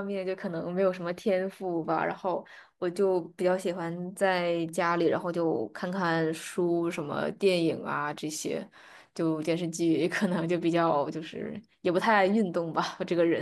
面就可能没有什么天赋吧，然后我就比较喜欢在家里，然后就看看书、什么电影啊这些，就电视剧 可能就比较就是也不太爱运动吧，我这个人。